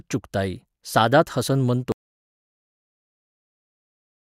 Chughtai, Saadat Hasan Manto